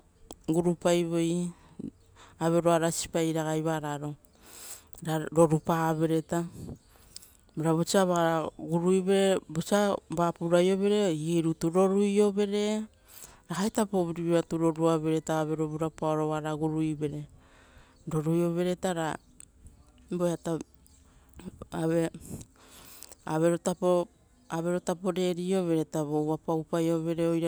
gurupaivo, avero agasipa ragai vararo" ra rorupavereita. Ra vosa varao guruivere vosa ra puraiovere igei rutu roruiovere ragaitapo vurivira rirovira ruturoruavere ita avero vurapaoro oara guruivere roruiovereita ra. Voaita, ra ave averotapo averotapo reri vatatopoiovere ita vo uva paupaiovere oirara